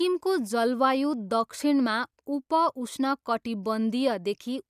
सिक्किमको जलवायु दक्षिणमा उप उष्णकटिबन्धीयदेखि